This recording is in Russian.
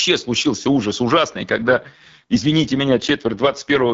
случился ужас ужасный, когда, извините меня, четверть 21